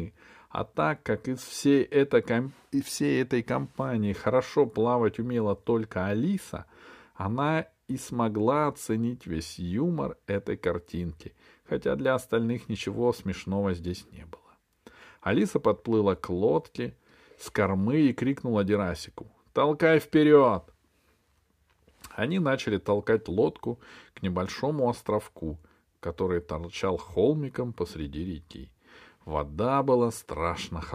А так как из всей, этой, из всей этой компании хорошо плавать умела только Алиса, она и смогла оценить весь юмор этой картинки, хотя для остальных ничего смешного здесь не было. Алиса подплыла к лодке с кормы и крикнула Дерасику «Толкай вперед!» Они начали толкать лодку к небольшому островку, который торчал холмиком посреди реки. Вода была страшно